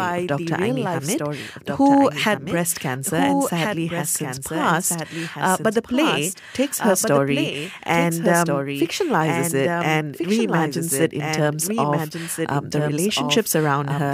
by the real life story of Dr. Aini Hamid, who had breast cancer and sadly has since passed. Uh, but the play takes her story and um, fictionalizes it and reimagines it in terms of um, the